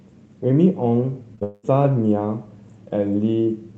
Remy Ong Vanessa Mae and Lee